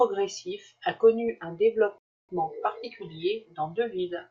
progressif a connu un développement particulier dans deux villes.